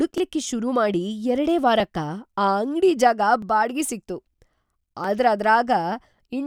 ಹುಡಕ್ಲಿಕ್ಕಿ ಶುರುಮಾಡಿ ಎರಡೇ ವಾರಕ್ಕ ಆ ಅಂಗ್ಡಿ ಜಾಗ ಬಾಡ್ಗಿ ಸಿಕ್ತು, ಆದ್ರ ಅದ್ರಾಗ